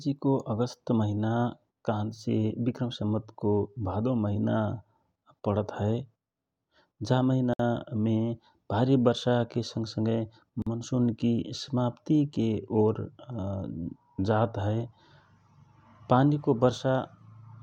अंग्रेजकीको अगस्त महिना कहन्से वि.स.को भद महिना पडत हए । जा महिनामे भारी बर्षाके संग संगय मनसुन समाप्ती ओर जात हए । पानीके वर्षाके